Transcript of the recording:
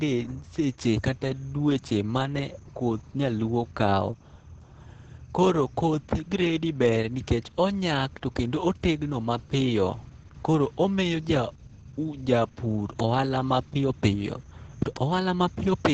nde seche kata dweche mane koth nyaluo kawo. Koro koth gredi ber nikech onyak to kendo otegno mapiyo. Koro omiyo ja u, japur ohala ma piyo piyo, to ohala ma piyo